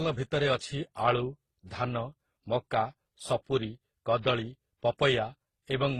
ଭିତରେ ଅଛି ଆଳୁ, ଧାନ, ମକା, ସପୁରି, କଦଳୀ, ପପୟା ଏବଂ